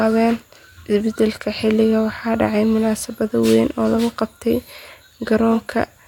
qabeen isbedel xilligaas waxaa dhacday munaasabad weyn oo lagu qabtay garoonka